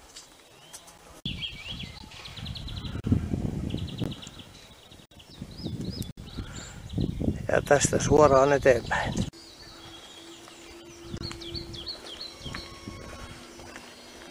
Ja tästä suoraan eteenpäin.